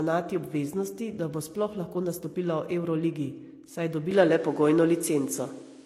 poravnati obveznosti, da bo sploh lahko nastopila v evroligi, saj je dobila le pogojno licenco.